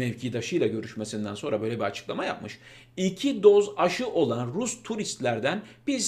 mevkidaşıyla görüşmesinden sonra böyle bir açıklama yapmış. İki doz aşı olan Rus turistlerden